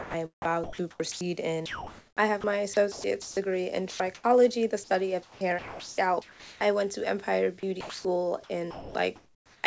I am about to proceed in. I have my associate's degree in trichology, the study of hair and scalp. I went to Empire Beauty School in like